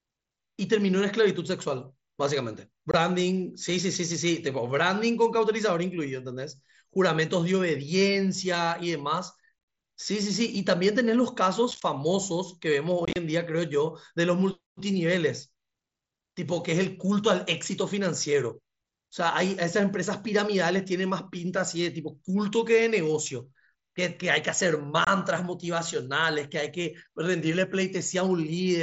Y terminó en esclavitud sexual, básicamente. Branding, sí, sí, sí, sí, sí, tipo branding con cauterizador incluido, ¿entendés? Juramentos de obediencia y demás. Sí, sí, sí. Y también tenés los casos famosos que vemos hoy en día, creo yo, de los multiniveles, tipo que es el culto al éxito financiero. O sea, hay esas empresas piramidales tienen más pinta así de tipo culto que de negocio, que, que hay que hacer mantras motivacionales, que hay que rendirle pleitesía a un líder,